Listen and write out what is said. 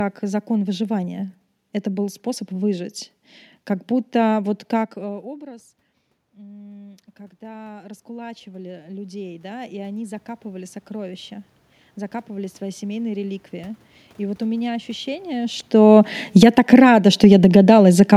как закон выживания. Это был способ выжить. Как будто вот как э, образ когда раскулачивали людей, да, и они закапывали сокровища, закапывали свои семейные реликвии. И вот у меня ощущение, что я так рада, что я догадалась